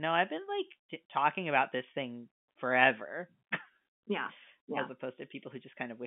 no i've been like t- talking about this thing forever yeah, yeah, as opposed to people who just kind of